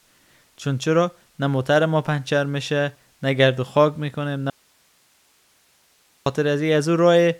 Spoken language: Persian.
چون چرا نه موتر ما پنچر میشه نه گرد و خاک میکنیم نه خاطر از از او راه